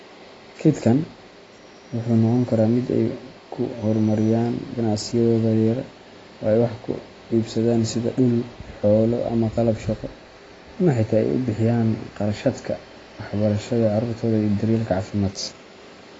Kaydkan wuxuu noqon karaa mid ay ku horumariyaan ganacsiyadooda yaryar, ay wax ku iibsadaan sida dhul, xoolo ama qalab shaqo, ama xitaa ay ku bixiyaan kharashaadka waxbarashada carruurtooda iyo daryeelka caafimaad.